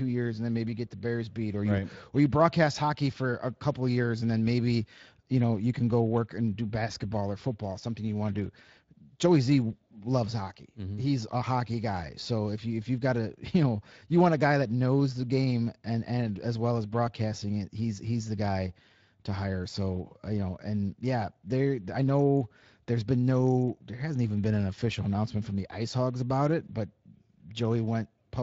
years and then maybe get the Bears beat, or you right. or you broadcast hockey for a couple years and then maybe you know, you can go work and do basketball or football, something you want to do. Joey Z loves hockey. Mm-hmm. He's a hockey guy. So if you if you've got a you know you want a guy that knows the game and and as well as broadcasting it, he's he's the guy to hire. So uh, you know and yeah, there I know there's been no there hasn't even been an official announcement from the Ice Hogs about it, but Joey went